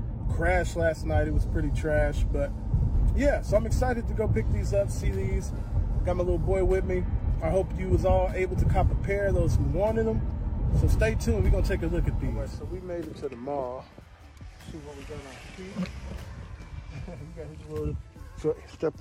crashed last night. It was pretty trash, but yeah, so I'm excited to go pick these up, see these. Got my little boy with me. I hope you was all able to cop a pair, those who wanted them. So stay tuned, we're gonna take a look at these. so we made it to the mall. See what we got on feet. he got his little, stepped